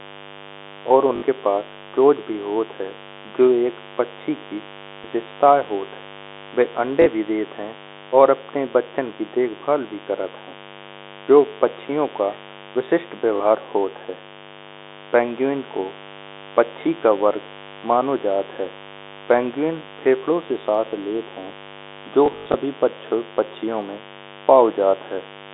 और उनके पास चोच भी होत हैं। जो एक पक्षी की विशेषता होत हैं वे अंडे भी देते हैं और अपने बच्चों की देखभाल भी करत हैं। जो पक्षियों का विशेष व्यवहार होत हैं। पेंगुइन को पक्षी का वर्ग मानो जात हैं। पेंगुइन फेफड़ों से सांस लेत हैं जो सभी पक्षियों में पाओ जात हैं।